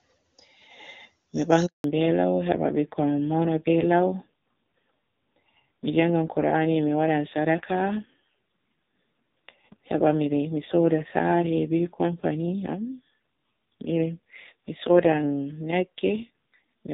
mi baangay be lau heba bikkon am mauna be lau. Mi njanngan qur'ani mi waadan sadaka, mi heban mi ri-mi sooda saare be kompani am. Mi-mi soodan nagge mi